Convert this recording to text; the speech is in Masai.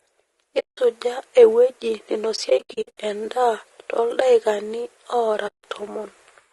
isuja ewueji ninosieki en'daa too idaikani oora tomo